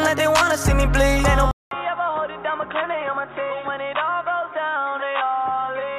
like they wanna see me bleed Ain't nobody ever hold it down but Glenn, they on my team But When it all goes down, they all leave